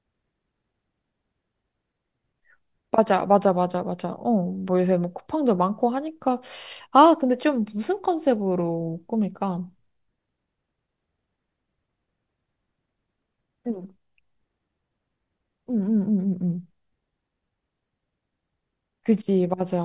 맞아 맞아 맞아 맞아 어뭐 요새 뭐 쿠팡도 많고 하니까 아 근데 좀 무슨 컨셉으로 꾸밀까 응응응응응 응 응응응응응. 그지 맞아